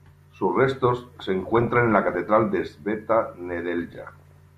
Sus restos se encuentran en la Catedral de Sveta-Nedelya,